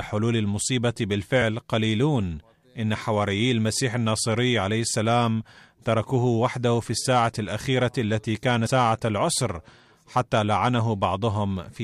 حلول المصيبه بالفعل قليلون ان حواريي المسيح الناصري عليه السلام تركوه وحده في الساعه الاخيره التي كانت ساعه العسر حتى لعنه بعضهم في